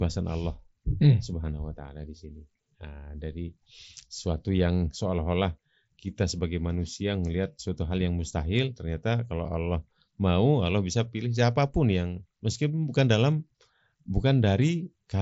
kekuasaan Allah hmm. Subhanahu wa taala di sini. Nah, dari suatu yang seolah-olah kita sebagai manusia melihat suatu hal yang mustahil, ternyata kalau Allah mau, Allah bisa pilih siapapun yang meskipun bukan dalam bukan dari